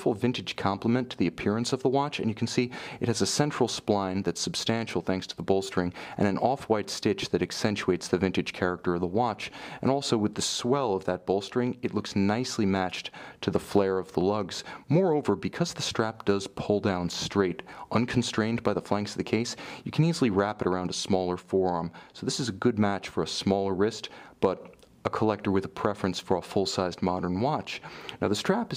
vintage complement to the appearance of the watch, and you can see it has a central spline that's substantial thanks to the bolstering, and an off-white stitch that accentuates the vintage character of the watch, and also with the swell of that bolstering, it looks nicely matched to the flare of the lugs. Moreover, because the strap does pull down straight, unconstrained by the flanks of the case, you can easily wrap it around a smaller forearm. So this is a good match for a smaller wrist, but a collector with a preference for a full sized modern watch. Now, the strap is